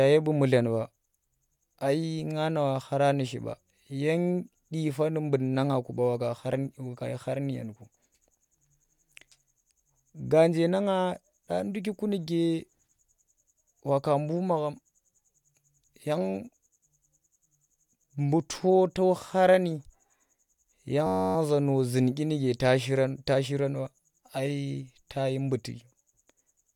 kopya buyang khara nushi ba nduk dyipa kashi khar nuyenku ganje nanga dya duki waƙa buu magham yang bu to, to kharani yang za nu zun dyinuke ta shiran ai tayi mbuti